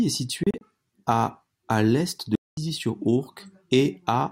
est située à à l'est de Lizy-sur-Ourcq et à